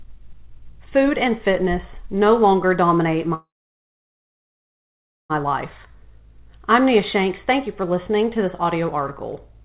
Food and fitness no longer dominate my life. I'm Nia Shanks. Thank you for listening to this audio article.